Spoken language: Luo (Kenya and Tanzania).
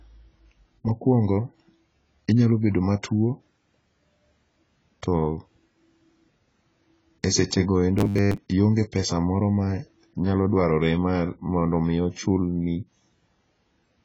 Mokuongo inyalo bedo matuo, to esechego endo be ionge pesa moro manyalo dwarore mondo mi ochulni